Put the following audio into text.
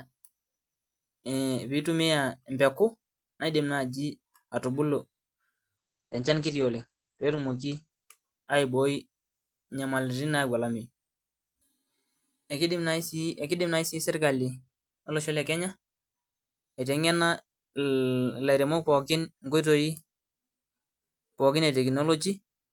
eh pitumia empeku naidim naaji atubulu tenchan kiti oleng petumoki aiboi inyamalitin nayau olamei ekidim naai sii sirkali olosho le kenya aiteng'ena il ilairemok pookin inkoitoi pookin e technology